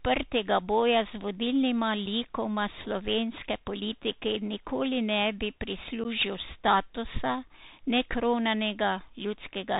odprtega boja z vodilnima likoma slovenske politike nikoli ne bi prislužil statusa nekronanega ljudskega